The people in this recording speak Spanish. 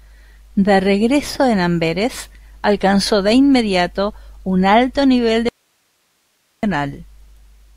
De regreso en Amberes alcanzó de inmediato un alto nivel de profesional.